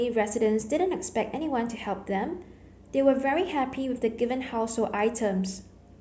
residents didn't expect anyone to help them they were very happy with the given household items